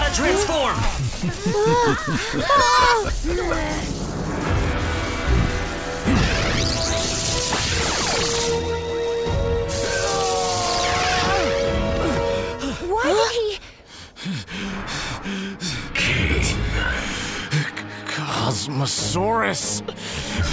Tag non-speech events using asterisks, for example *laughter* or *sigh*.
gotta transform! uh, *laughs* *laughs* *laughs* Mosaurus.